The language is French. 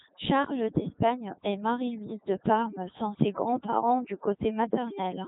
Charles d’Espagne et Marie-Louise de Parme sont ses grands-parents du côté maternel.